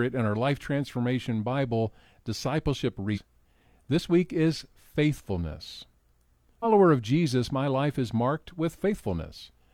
and our Life Transformation Bible discipleship readings. This week is faithfulness. follower of Jesus, my life is marked with faithfulness.